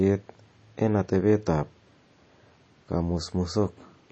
en atebet ab komusmusok